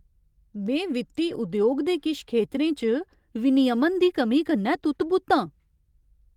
में वित्ती उद्योग दे किश खेतरें च विनियमन दी कमी कन्नै तुत्त बुत्त आं।